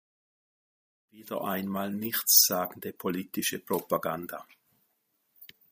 Das Ganze sei wieder einmal nichtssagende politische Propaganda.